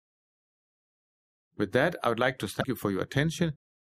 With that, I would like to thank you for your attention.